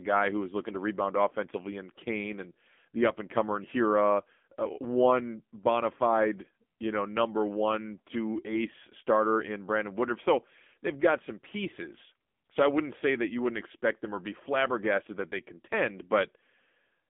guy who is looking to rebound offensively in Cain and the up and comer in Hiura, uh, one bona fide, you know, number one, two ace starter in Brandon Woodruff. So they've got some pieces. So I wouldn't say that you wouldn't expect them or be flabbergasted that they contend, but